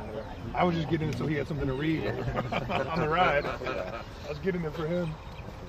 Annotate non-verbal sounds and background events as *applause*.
I was just getting it so he had something to read *laughs* on the ride. I was getting it for him.